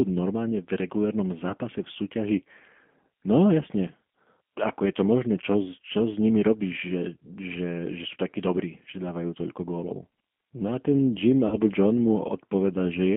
normálne v regulérnom zápase v súťaži? No jasne. Ako je to možné, čo, čo s nimi robíš, že, že, že sú takí dobrí, že dávajú toľko gólov? No a ten Jim alebo John mu odpoveda, že je